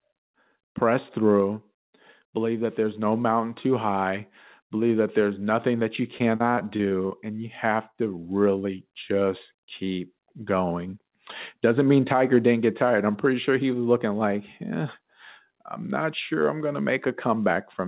press through believe that there's no mountain too high, believe that there's nothing that you cannot do, and you have to really just keep going. Doesn't mean Tiger didn't get tired. I'm pretty sure he was looking like, eh, I'm not sure I'm going to make a comeback from